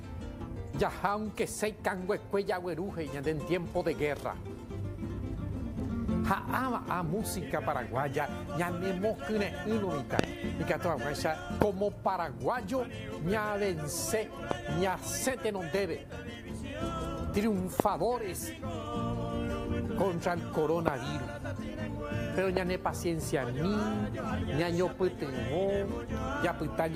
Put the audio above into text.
ya aunque seis cangue cuella y en tiempo de guerra ama a música paraguaya, Y que como paraguayo, vence, se no debe. Triunfadores contra el coronavirus. Pero ñane paciencia ni, no putengo, ya pitañan